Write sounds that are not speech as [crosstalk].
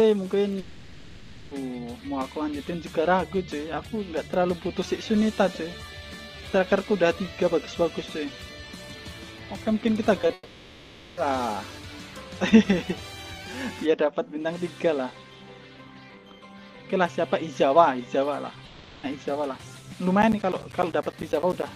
mungkin mau aku lanjutin juga ragu cuy aku nggak terlalu butuh si Sunita cuy striker udah tiga bagus-bagus cuy oke mungkin kita gacha lah ya [laughs] dapat bintang tiga lah oke lah siapa Ijawa Ijawa lah naik Ijawa lah lumayan nih kalau kalau dapat Ijawa udah